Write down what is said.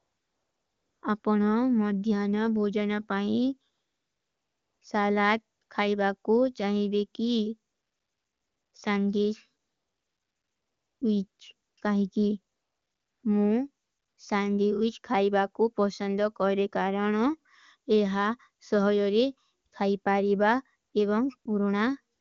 ଆପନା ମଦ୍ଯାନା ଭୋଜାନା ପାଈ ସାଲାଟ ଖାଈବା କୋ ଚାହିବେ କୀ ସାଂଗେଶ ଵିଚ କାହିଗୀ। ମୁଂ ସାଂଗେଶ ଵିଚ ଖାଈବା କୋ ପୋସଂଦ କରେ କାରଣ ଏହା ସହଯୋରେ ଖାଈ ପାରିବା ଏବଂଗ ଉରୁନା